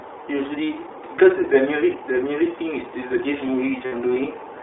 usually cause the the music the music thing is still this movie which I'm doing